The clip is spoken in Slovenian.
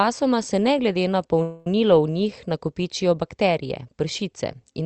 Sčasoma se ne glede na polnilo v njih nakopičijo bakterije, pršice in